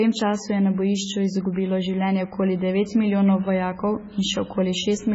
tem času je na bojišču izgubilo življenje okoli devet milijonov vojakov in še okoli šest